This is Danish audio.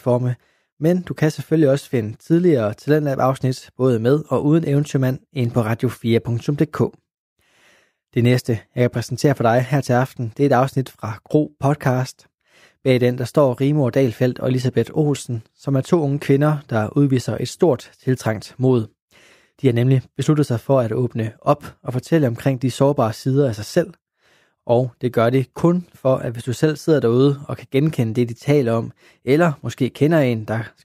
men du kan selvfølgelig også finde tidligere Talentlab-afsnit, både med og uden Eventyrmand, ind på radio4.dk. Det næste, jeg kan præsentere for dig her til aften, det er et afsnit fra Gro Podcast. Bag den, der står Rimor Dalfeldt og Elisabeth Olsen, som er to unge kvinder, der udviser et stort tiltrængt mod. De har nemlig besluttet sig for at åbne op og fortælle omkring de sårbare sider af sig selv. Og det gør de kun for, at hvis du selv sidder derude og kan genkende det, de taler om, eller måske kender en, der